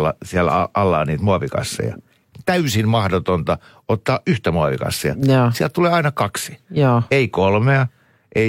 siellä alla on niitä muovikasseja. Täysin mahdotonta ottaa yhtä muovikassia. Joo. Sieltä tulee aina kaksi. Joo. Ei kolmea, ei